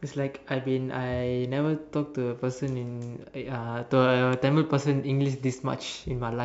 it's like I've been I never talk to a person in eh to a Tamil person in English this much in my